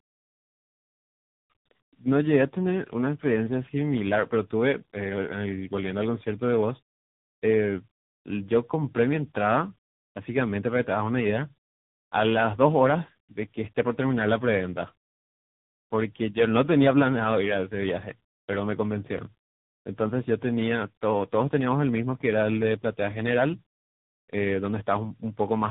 No llegué a tener una experiencia similar, pero tuve, eh, el- volviendo al concierto de Voz, eh, yo compré mi entrada, básicamente para que te hagas una idea, a las dos horas de que esté por terminar la preventa, porque yo no tenía planeado ir a ese viaje, pero me convencieron. Entonces yo tenía, todo, todos teníamos el mismo, que era el de platea general, eh, donde estabas un, un poco más